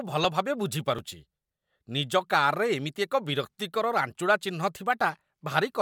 ଭଲ ଭାବେ ବୁଝିପାରୁଛି। ନିଜ କାର୍‌ରେ ଏମିତି ଏକ ବିରକ୍ତିକର ରାଞ୍ଚୁଡ଼ା ଚିହ୍ନ ଥିବାଟା ଭାରି